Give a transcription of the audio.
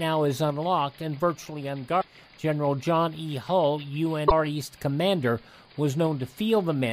now is unlocked and virtually unguarded. General John E. Hull, UN Far East commander, was known to feel the men